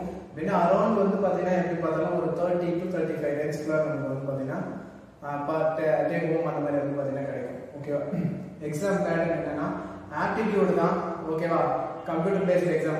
அப்படின்னா அரௌண்ட் வந்து பார்த்தீங்கன்னா எப்படி பார்த்தாலும் ஒரு தேர்ட்டி டு தேர்ட்டி ஃபைவ் டேஸ்க்குள்ள நமக்கு வந்து பார்த்தீங்கன்னா டே ஹோம் அந்த மாதிரி வந்து பார்த்தீங்கன்னா கிடைக்கும் ஓகேவா எக்ஸாம் பேட்டர்ன் என்னன்னா ஆப்டிடியூடு தான் ஓகேவா கம்ப்யூட்டர் பேஸ்ட் எக்ஸாம்